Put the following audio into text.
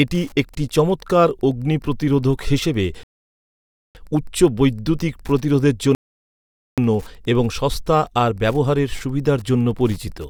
এটি একটি চমৎকার অগ্নি প্রতিরোধক হিসাবে, উচ্চ বৈদ্যুতিক প্রতিরোধের জন্য, এবং সস্তা আর ব্যবহারের সুবিধার জন্য পরিচিত।